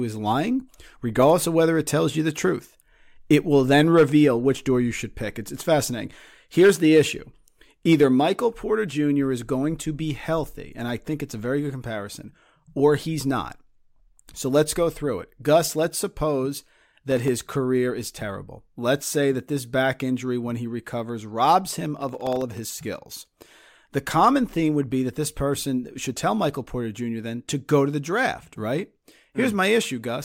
is lying, regardless of whether it tells you the truth. It will then reveal which door you should pick. It's, it's fascinating. Here's the issue either Michael Porter Jr. is going to be healthy, and I think it's a very good comparison, or he's not. So let's go through it. Gus, let's suppose that his career is terrible. Let's say that this back injury, when he recovers, robs him of all of his skills. The common theme would be that this person should tell Michael Porter Jr. then to go to the draft, right? Here's mm. my issue, Gus.